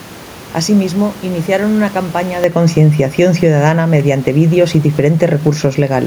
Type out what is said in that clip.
Así mismo, iniciaron una campaña de concienciación ciudadana mediante vídeos y diferentes recursos legales.